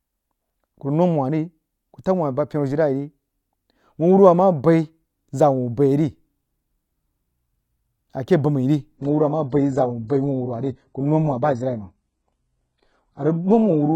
kuh nwam wah ri kuh tag wah pinu ajilai ri wuh a wuruwah nah bəi zag wuh bəi a ri akeh buhmai ri wuh a wuruwah mah bai a wuh bai wuh awuruwah ri kuh nwam wah bah ajilau nang a rig nwam wuh